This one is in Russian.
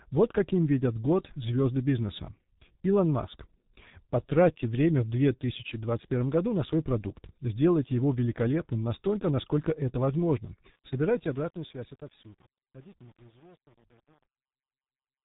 Вот каким видят год звезды бизнеса. Илон Маск. Потратьте время в 2021 году на свой продукт. Сделайте его великолепным настолько, насколько это возможно. Собирайте обратную связь отовсюду. Ходите на производство, в магазины, говорите с потребителями.